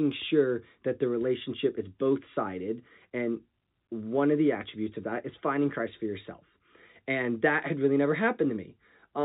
sure that the relationship is both sided. And one of the attributes of that is finding Christ for yourself. And that had really never happened to me.